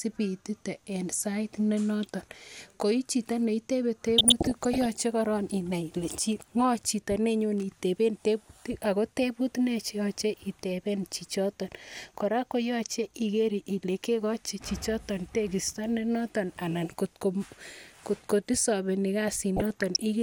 asiisibiitite en sait ne noton. Koi chito ne itebe tebutik ko yoche korong' inai ile ng'o chito nenyon iteben tebutik agotebutik nee che yoche iteben chichoto? Kora koyoche iger ile kegochi chichoto tegisto ne notonanan kotko desaveni kasinito iger